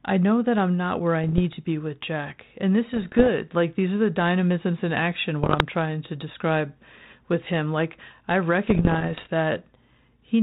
I know that I'm not where I need to be with Jack. And this is good. Like, these are the dynamisms in action, what I'm trying to describe with him. Like, I recognize that he